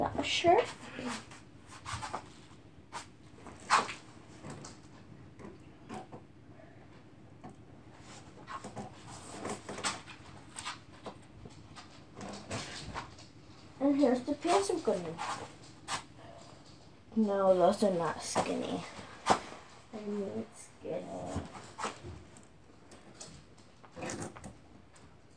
got my shirt. and here's the pants I'm going to No, those are not skinny. I need skinny.